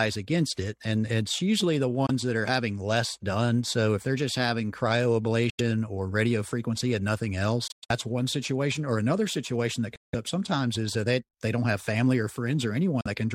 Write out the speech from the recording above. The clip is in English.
against it. And it's usually the ones that are having less done. So if they're just having cryoablation or radio frequency and nothing else, that's one situation. Or another situation that up sometimes is that they, they don't have family or friends or anyone that can